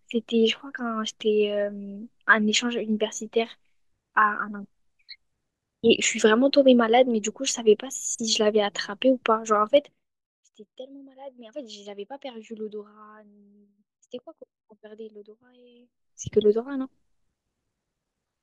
c'était, je crois, quand j'étais euh, en échange universitaire à, en Et je suis vraiment tombée malade, mais du coup, je savais pas si je l'avais attrapé ou pas. Genre, en fait, j'étais tellement malade, mais en fait, j- j'avais pas perdu l'odorat. ni- C'était quoi qu'on on perdait l'odorat et... C'est que l'odorat, non?